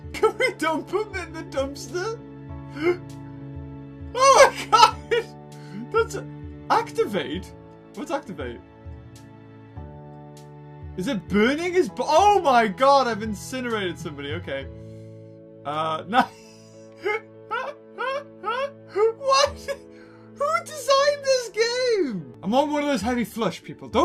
Can we dump him in the dumpster? oh my god! That's... A... Activate? What's activate? Is it burning his Oh my god, I've incinerated somebody, okay. Uh, no. I'm on one of those heavy flush people. Don't